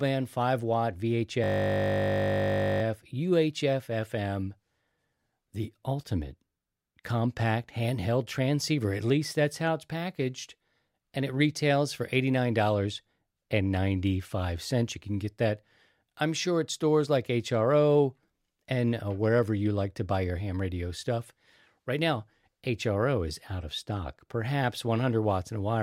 band 5 watt VHF UHF FM, the ultimate compact handheld transceiver. At least that's how it's packaged, and it retails for $89.95. You can get that, I'm sure, at stores like HRO and uh, wherever you like to buy your ham radio stuff. Right now, HRO is out of stock. Perhaps 100 watts in a wire